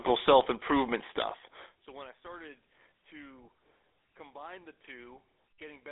self improvement stuff. So when I started to combine the two, getting